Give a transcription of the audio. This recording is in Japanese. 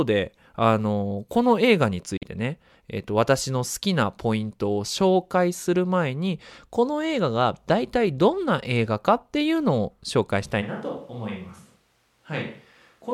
で、あの、この映画につてね、えっ、ー、と、私の好きなポイントを紹介する前に、この映画が大体どんな映画かっていうのを紹介したいなと思います。はい。こ